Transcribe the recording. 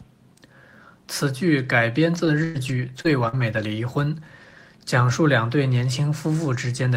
此剧改编自日剧《最完美的离婚》，讲述两对年轻夫妇之间的